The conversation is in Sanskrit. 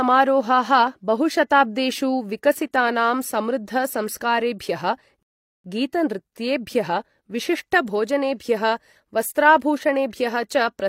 विवाहसमारोहाः बहुशताब्देषु विकसितानां समृद्ध संस्कारेभ्यः, गीतनृत्येभ्यः, विशिष्ट भोजनेभ्यः, वस्त्राभूषणेभ्यः च